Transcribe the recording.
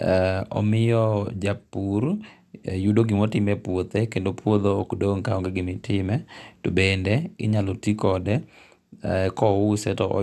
omiyo japur yudo gima otimo epuothe kendo puodho ok dong' kaonge gimitime. To bende inyalo ti kode, kouse to